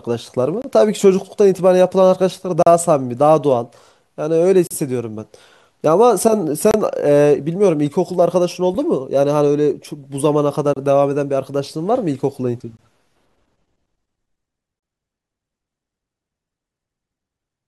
arkadaşlıklar mı? Tabii ki çocukluktan itibaren yapılan arkadaşlıklar daha samimi, daha doğal. Yani öyle hissediyorum ben. Ya ama sen sen e, bilmiyorum ilkokul arkadaşın oldu mu? Yani hani öyle çok, bu zamana kadar devam eden bir arkadaşlığın var mı ilkokulda?